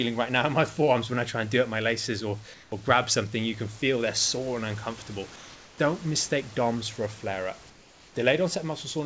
feeling right now in my forearms when I try and do it my laces or or grab something. You can feel they're sore and uncomfortable. Don't mistake DOMS for a flare up. Delayed onset muscle soreness